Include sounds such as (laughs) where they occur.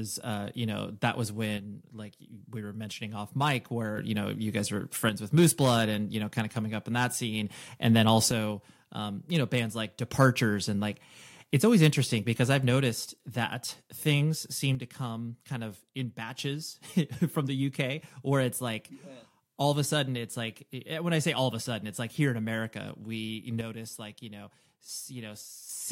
uh, you know, that was when, like we were mentioning off mic, where you know you guys were friends with Moose Blood, and you know, kind of coming up in that scene, and then also, um, you know, bands like Departures and like. It's always interesting because I've noticed that things seem to come kind of in batches (laughs) from the UK, where it's like, yeah all of a sudden it's like eh, when i say all of a sudden it's like here in america we notice like you know you know